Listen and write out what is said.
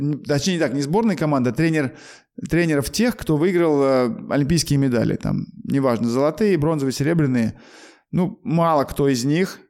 точнее, не так, не сборной команды, а тренер, тренеров тех, кто выиграл э, олимпийские медали, там, неважно, золотые, бронзовые, серебряные, ну, мало кто из них